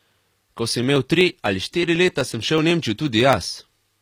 Ko sem imel tri ali štiri leta, sem šel v Nemčijo tudi jaz.